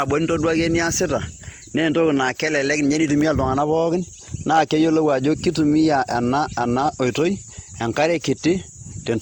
nabo nintoduaki eniasita naa entoki naa kelelek nye enitumia iltung'anak pookin naa keyolou ajo kitumia ena ena oitoi enkare kiti tentoki